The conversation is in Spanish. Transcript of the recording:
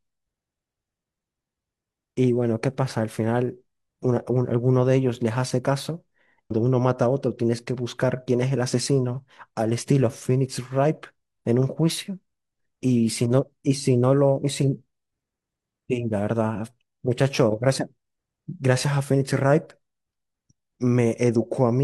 Y bueno, ¿qué pasa? Al final, una- un- alguno de ellos les hace caso cuando uno mata a otro, tienes que buscar quién es el asesino al estilo Phoenix Wright en un juicio. Y si no, y si no lo, y si, y la verdad, muchacho, gracias, gracias a Phoenix Wright me educó a